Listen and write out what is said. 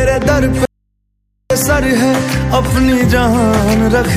दर के सर है अपनी जान रख